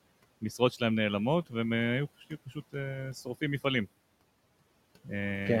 המשרות שלהם נעלמות, והם היו פשוט, פשוט שורפים מפעלים. כן.